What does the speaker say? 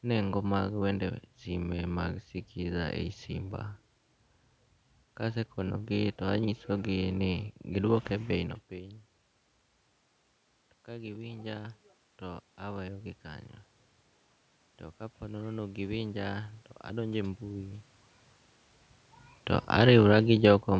nengo' mag wende mag skiza e simba, kasekonogi to anyisogi ni gidwoke beino piny, kagiwinja to aweyo gi kanyo to kaa po nono ni ok gi winja to adonje e mbui to ariwora gi jok ma